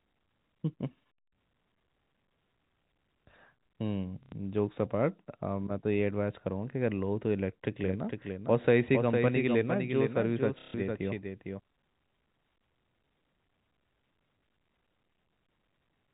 हम्म jokes apart मैं तो ये एडवाइस करूँगा कि अगर लो तो इलेक्ट्रिक लेना और सही सी कंपनी की लेना जो सर्विस अच्छी देती हो